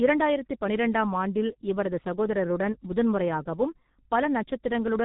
இரண்டாயிரத்து பன்னிரண்டாம் ஆண்டில், இவரது சகோதரருடன் முதன் முறையாகவும் பல நட்சத்திரங்களுடன்